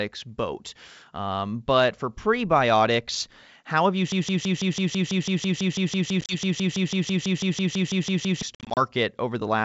boat. Um, but for prebiotics, how have you to market over the last,